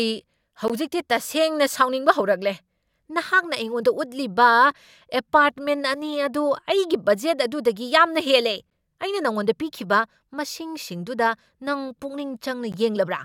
ꯑꯩ ꯍꯧꯖꯤꯛꯇꯤ ꯇꯁꯦꯡꯅ ꯁꯥꯎꯅꯤꯡꯕ ꯍꯧꯔꯛꯂꯦ꯫ ꯅꯍꯥꯛꯅ ꯑꯩꯉꯣꯟꯗ ꯎꯠꯈꯤꯕ ꯑꯦꯄꯥꯔ꯭ꯠꯃꯦꯟ ꯑꯅꯤ ꯑꯗꯨ ꯑꯩꯒꯤ ꯕꯗꯖꯦꯠ ꯑꯗꯨꯗꯒꯤ ꯌꯥꯝꯅ ꯍꯦꯜꯂꯦ꯫ ꯑꯩꯅ ꯅꯉꯣꯟꯗ ꯄꯤꯈꯤꯕ ꯃꯁꯤꯡꯁꯤꯡꯗꯨꯗ ꯅꯪ ꯄꯨꯛꯅꯤꯡꯆꯪꯅ ꯌꯦꯡꯂꯕ꯭ꯔꯥ?